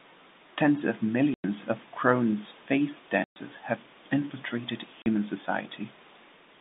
Tens of millions of Khrone's Face Dancers having infiltrated human society.